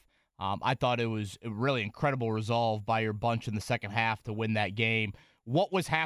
Um, I thought it was a really incredible resolve by your bunch in the second half to win that game. What was